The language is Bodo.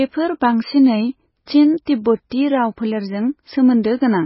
बेफोर बांसिनै चिन तिब्बती राव फोलेरजों सोमोन्दो गोनां।